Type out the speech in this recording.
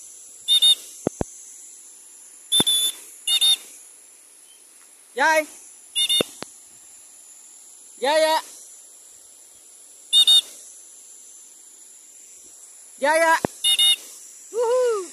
dạ dạ dạ dạ dạ Jaya. Wuhu,